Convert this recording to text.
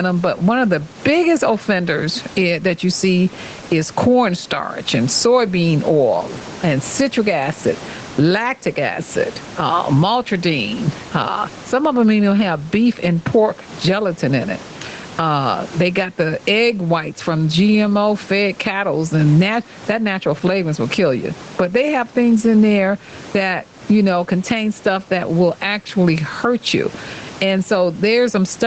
them but one of the biggest offenders is, eh, that you see is cornstarch and soybean oil and citric acid lactic acid, uh, Uh, some of them even have beef and pork gelatin in it. Uh, they got the egg whites from GMO fed cattles, and nat- that natural flavors will kill you. But they have things in there that, you know, contain stuff that will actually hurt you. And so there's some